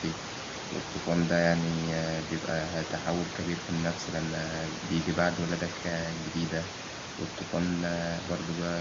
والطوفان ده يعني آه، بيبقى تحول كبير في النفس لما بيجي بعد ولادك آه، جديدة والطوفان آه، برضو بقى